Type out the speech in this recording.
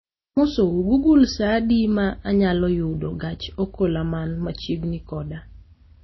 Amosou google saa adi ma anyalo yudo gach okoloman machiegni koda